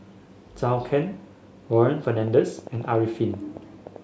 Zhou Can Warren Fernandez and Arifin